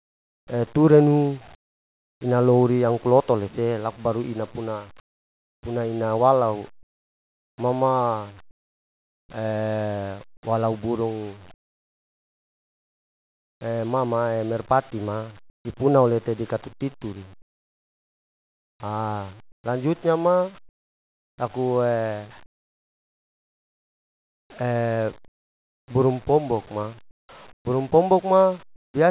Turenu ina loi'iri kloto mese baru laku ina-inapuna, puna ina walau ma ma walau burung ma ma merpati ma ipuna ole dikatuuturi, ha lanjutnya ma laku burung pombok ma, burung pombok ma biasa